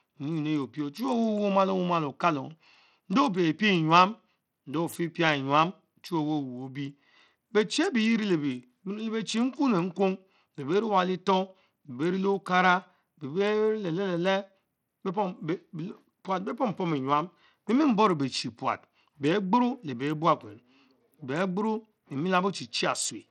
ngimuspens 'ayie opich, Ochiniwe owenwho I who maleweh mal on Kalo nde pie pie enyam, tide ofie pia lenyam ochunch weh who Iweh love, became aber he Crillebe, mille bernienkun teh ben newale tor, ben beh ne le okara le benne le leh le teh be 'Puat bey pom enyan mie mie bhoro bee chie puat beh agboro le beh buakweni beh agboro miekabo Chie chrie atsueh